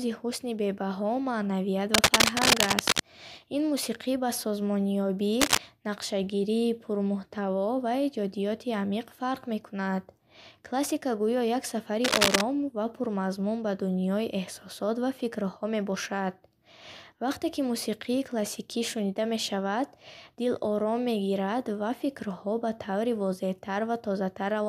ҳусни бебаҳо, маънавият ва фарҳанг аст. Ин мусиқӣ бо созмонёбӣ, нақшагирии пурмуҳтаво ва эҷодиёти амиқ фарқ мекунад. Классика гӯё як сафари ором ва пурмазмун ба дунёи эҳсосот ва фикрҳо мебошад. Вақте ки мусиқии классикӣ шунида мешавад, дил ором мегирад ва фикрҳо ба таври возеҳтар ва тозатар